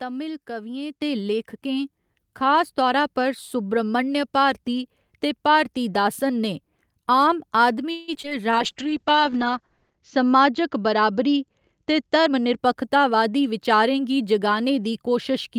तमिल कवियें ते लेखकें, खास तौरा पर सुब्रमण्य भारती ते भारतीदासन, ने आम आदमी च राश्ट्री भावना, समाजक बराबरी ते धर्मनिरपक्खतावादी विचारें गी जगाने दी कोशश